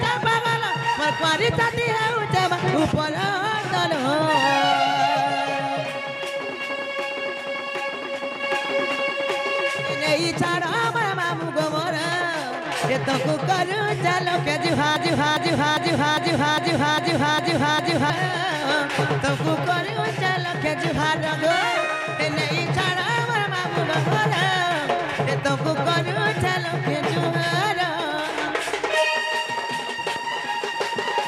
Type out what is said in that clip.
দকু করু চালকে জুহার তকু করু চালকে জুহার গো তেনে ইছাড় মরা বাবু বাবু তকু করু চালকে জুহার